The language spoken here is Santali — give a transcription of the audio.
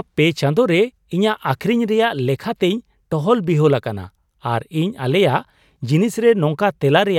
ᱯᱮ ᱪᱟᱸᱫᱳ ᱨᱮ ᱤᱧᱟᱹᱜ ᱟᱹᱠᱷᱨᱤᱧ ᱨᱮᱭᱟᱜ ᱞᱮᱠᱷᱟ ᱛᱮᱧ ᱴᱚᱦᱚᱞ ᱵᱤᱦᱚᱞ ᱟᱠᱟᱱᱟ ᱟᱨ ᱤᱧ ᱟᱞᱮᱭᱟᱜ ᱡᱤᱱᱤᱥ ᱨᱮ ᱱᱚᱝᱠᱟᱱ ᱛᱮᱞᱟ